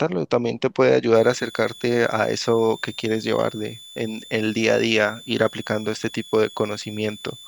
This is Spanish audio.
También te puede ayudar a acercarte a eso que quieres llevar de en el día a día, ir aplicando este tipo de conocimiento